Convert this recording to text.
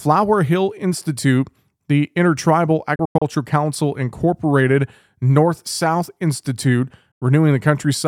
Flower Hill Institute, the Intertribal Agriculture Council Incorporated, North South Institute, Renewing the Countryside